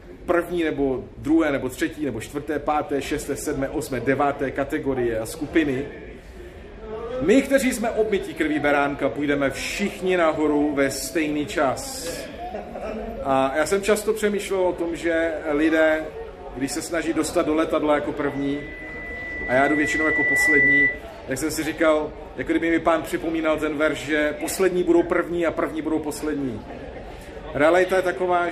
první nebo druhé nebo třetí nebo čtvrté, páté, šesté, sedmé, osmé, deváté kategorie a skupiny. My, kteří jsme obmytí krví beránka, půjdeme všichni nahoru ve stejný čas. A já jsem často přemýšlel o tom, že lidé, když se snaží dostat do letadla jako první, a já jdu většinou jako poslední, tak jsem si říkal, jako kdyby mi pán připomínal ten verš, že poslední budou první a první budou poslední. Realita je taková,